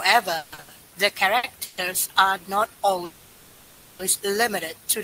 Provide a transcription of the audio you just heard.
However, the characters are not always limited to